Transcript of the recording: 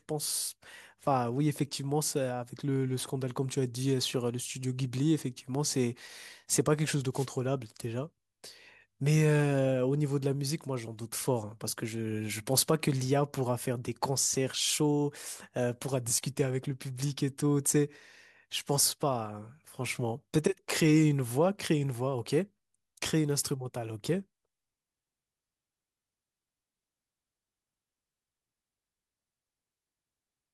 pense, enfin oui effectivement, c'est avec le, le scandale comme tu as dit euh, sur euh, le studio Ghibli, effectivement c'est c'est pas quelque chose de contrôlable déjà. Mais euh, au niveau de la musique, moi j'en doute fort hein, parce que je je pense pas que l'IA pourra faire des concerts chauds, euh, pourra discuter avec le public et tout. Tu sais, je pense pas hein, franchement. Peut-être créer une voix, créer une voix, ok. Créer une instrumentale, ok.